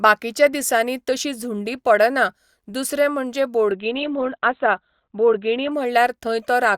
बाकीच्या दिसांनी तशी झुंडी पडना दुसरें म्हणजे बोडगिणी म्हूण आसा, बोडगिणी म्हणल्यार थंय तो